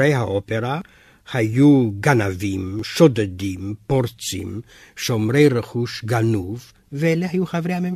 האופרה היו גנבים, שודדים, פורצים, שומרי רכוש גנוב, ואלה היו חברי